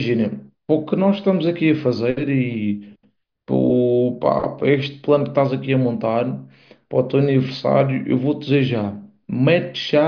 imagina, pô, o que nós estamos aqui a fazer e pô, pá, pá, este plano que estás aqui a montar para o teu aniversário, eu vou dizer já, mete já